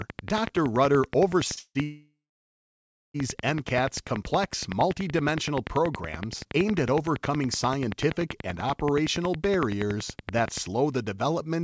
Dr. Rutter oversees NCAT's complex multidimensional programs aimed at overcoming scientific and operational barriers that slow the development